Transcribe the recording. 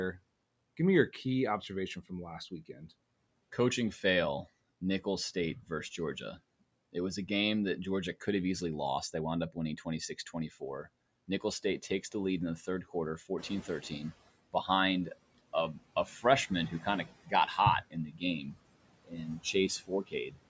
Give me your key observation from last weekend. Coaching fail, Nicholls State versus Georgia. It was a game that Georgia could have easily lost. They wound up winning 26 24. Nicholls State takes the lead in the third quarter, 14 13, behind a, a freshman who kind of got hot in the game in Chase Fourcade.